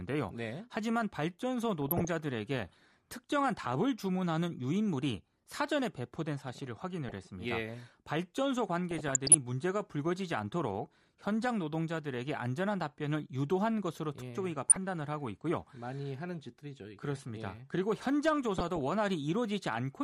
했는데요. 네. 하지만 발전소 노동자들에게 특정한 답을 주문하는 유인물이 사전에 배포된 사실을 확인을 했습니다. 예. 발전소 관계자들이 문제가 불거지지 않도록 현장 노동자들에게 안전한 답변을 유도한 것으로 예. 특조위가 예. 판단을 하고 있고요. 많이 하는 짓들이죠. 이게. 그렇습니다. 예. 그리고 현장 조사도 원활히 이루어지지 않고